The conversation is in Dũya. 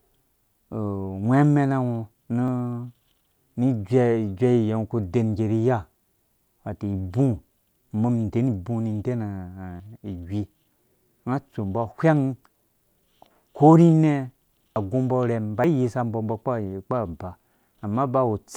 whɛɛ anɛna ngo nu ijuɛ yɛ ngɔ ku dɛn mbɔ ni ya wato ibu mum den ibu ni den ijui nga atsu mbɔ whɛng korhi nɛ gu mbɔ urhɛm ba iyisa mbɔ kpa aba amma ba wu utsen